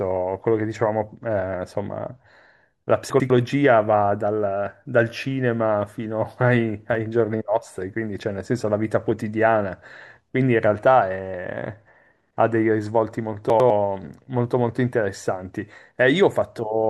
appunto quello che dicevamo, eh, insomma, la psicologia va dal, dal cinema fino ai, ai giorni nostri, quindi cioè nel senso la vita quotidiana, quindi in realtà è- ha dei risvolti molto, molto, molto interessanti. Eh, io ho fatto